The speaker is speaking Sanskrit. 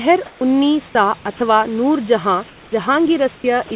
मेहर् उन्नि सा अथवा नूर् जहाँ, जहाङ्गीरस्य